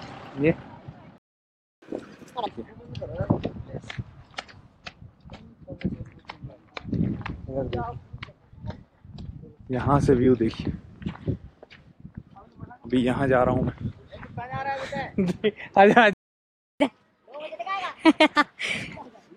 ये ये देखिए यहाँ से व्यू देखिए अभी यहाँ जा रहा हूँ मैं आ जा आ जा